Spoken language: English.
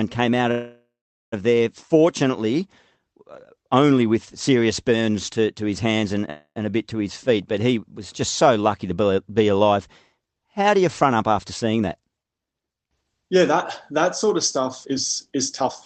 came out of there, fortunately, uh, only with serious burns to, to his hands and, and a bit to his feet. But he was just so lucky to be, be alive. How do you front up after seeing that? Yeah, that that sort of stuff is is tough,